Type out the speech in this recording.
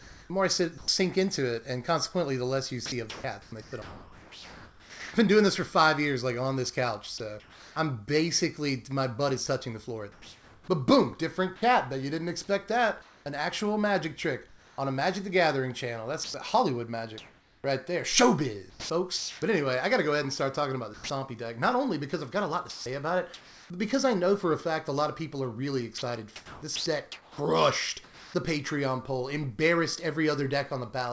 the more I sit sink into it, and consequently, the less you see of the cats when they sit on my knee. So I've been doing this for five years, like on this couch. So I'm basically my butt is touching the floor at this point. But boom, different cat. But you didn't expect that. An actual magic trick on a Magic the Gathering channel. That's Hollywood magic right there. Showbiz, folks. But anyway, I got to go ahead and start talking about the Stompy deck, not only because I've got a lot to say about it, but because I know for a fact a lot of people are really excited for it. This deck crushed the Patreon poll, embarrassed every other deck on the ballot